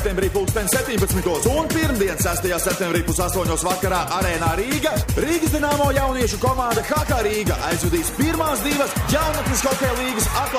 septembrī, 2017. un 1. 6. septembrī, 8. vakarā Arēnā Rīga Rīgas Dienāmo jauniešu komanda Haka Rīga aizvadīs pirmās divas jaunatnes hokeja līgas